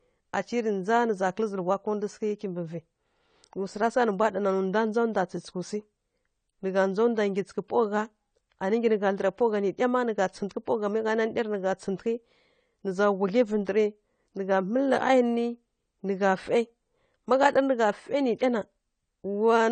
aci rǝ ndza nǝ za kǝlǝ zǝlǝghwa ndu sǝghǝ kimbǝ vǝ, ghǝzǝ swara sa nǝ mbwa ɗana nǝ ndwa ndza ndwa ggyi tsǝtsǝghǝtǝghǝ swi nǝ gha ndza ndwa ngyyi tsǝtsǝghǝtǝghǝ pawa gha nǝ ndza nǝ ɗya ma, nǝ gha tsǝtsǝghǝtǝghǝ pawa gha ma gha nanǝ ɗya rǝ na nǝ gha tsǝtsǝghǝtǝghǝ. Nǝ za gudlyivǝ ndǝrǝ nǝ gha mǝlǝ ayon rǝ fai ma gha ɗarǝ nǝ gha fai nǝ ɗya na, wa